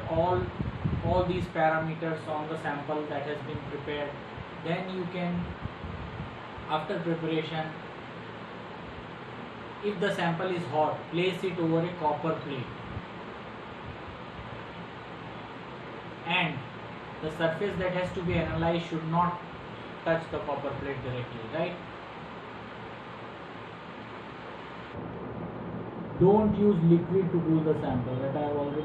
all all these parameters on the sample that has been prepared then you can after preparation if the sample is hot, place it over a copper plate and the surface that has to be analyzed should not touch the copper plate directly, right? Don't use liquid to cool the sample that I have already